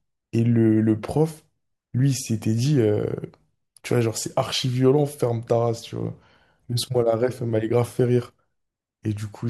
Et le, le prof, lui, il s'était dit, euh, tu vois, genre, c'est archi violent, ferme ta race, tu vois. Laisse-moi la ref, elle m'allait grave fait rire. Et du coup,